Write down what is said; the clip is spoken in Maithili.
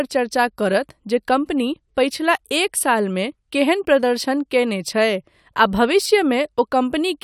चर्चा करत जे कम्पनी पछिला एक सालमे केहन प्रदर्शन कयने छै आ भविष्यमे ओ कम्पनीकेँ